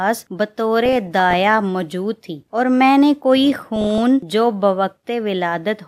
पास बतौर दाया मौजूद थी और मैंने कोई खून जो बवक्त विलादत